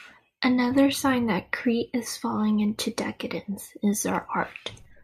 Another sign that Crete is falling into decadence is their art.